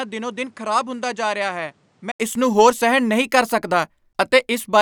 ਦਿਨੋ ਦਿਨ ਖ਼ਰਾਬ ਹੁੰਦਾ ਜਾ ਰਿਹਾ ਹੈ ਮੈਂ ਇਸ ਨੂੰ ਹੋਰ ਸਹਿਣ ਨਹੀਂ ਕਰ ਸਕਦਾ ਅਤੇ ਇਸ